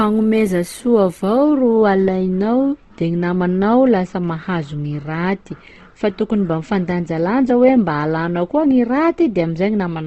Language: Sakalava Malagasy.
"Fagnomeza soa avao ro alainao de gny namanao lasa mahazo ny raty. Fa tokony mba mifandanjalanja hoe mba alanao koa gny raty de am'izay gny namanao